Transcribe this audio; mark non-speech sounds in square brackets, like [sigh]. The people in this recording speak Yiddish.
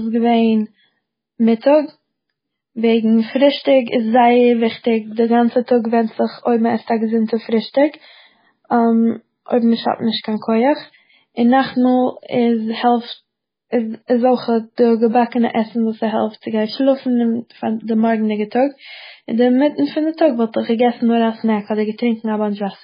עס געוועהן מיטאג, וועגן פרישטאג איז זייער וויכטיג די גאנצע טאג ווענדט זיך אויב מ'עסט א געזונטע פרישטאג [hesitation] אויב נישט האט מען נישט קיין כח, און נאכטמאהל איז העלפט [hesitation] איז אויכעט די געבאקנע עסן וואס ס'העלפט צו גיין שלאפן און פאר די מארגענדיגע טאג און דערמיטן פון די טאג וואלט איך געגעסן נאר א סנעק אדער געטרינקען א באוינטש וואסער.